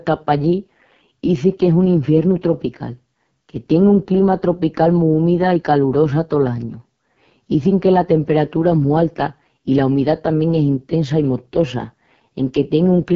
estau pallí, izi qu'es un infiernu tropical, que tien una climi tropical mu úmida i calorosa tol añu. Izin que la temperatura es mu alta i la umidá tamién es intesa i mostosa, enque tien una